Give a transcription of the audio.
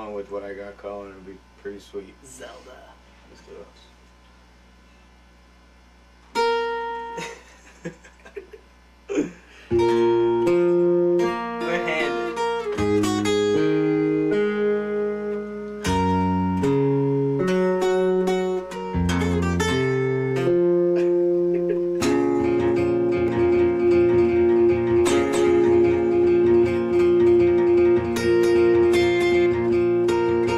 with what I got going, it'd be pretty sweet. Zelda. Let's go.